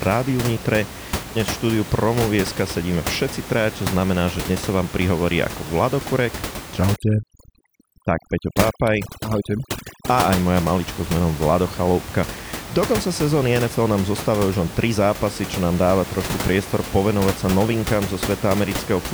rádiu v Nitre. Dnes v štúdiu Promovieska sedíme všetci traja, čo znamená, že dnes sa vám prihovorí ako Vlado Kurek. Čaute. Tak, Peťo Pápaj. Ahojte. A aj moja maličko s menom Vlado Chaloupka. Do konca sezóny NFL nám zostávajú už len tri zápasy, čo nám dáva trošku priestor povenovať sa novinkám zo sveta amerického